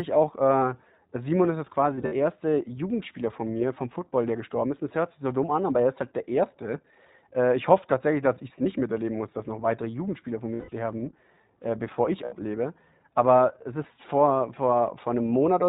auch, äh, Simon ist jetzt quasi der erste Jugendspieler von mir, vom Football, der gestorben ist. Und es hört sich so dumm an, aber er ist halt der erste. Äh, ich hoffe tatsächlich, dass ich es nicht miterleben muss, dass noch weitere Jugendspieler von mir sterben, äh, bevor ich ablebe. Aber es ist vor, vor, vor einem Monat oder